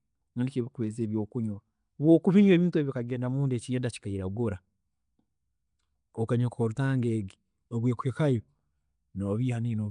rundi ki ebikweeza ebyokunywa, obu okubinywa ebintu ebi bikagenda munda ekyenda kikairagura, okanywa ekoko rutanga egi, obu ekuhikayo noobiiha niiwe